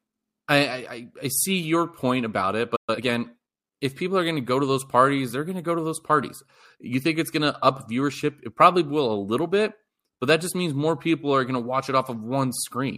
I, I, I see your point about it. But again, if people are going to go to those parties, they're going to go to those parties. You think it's going to up viewership? It probably will a little bit, but that just means more people are going to watch it off of one screen.